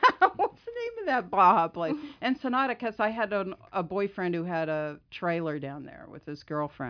what's the name of that Baja place? Ensenada, because I had a boyfriend who had a trailer down there with his girlfriend.